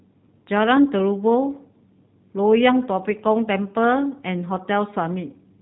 Jalan Terubok Loyang Tua Pek Kong Temple and Hotel Summit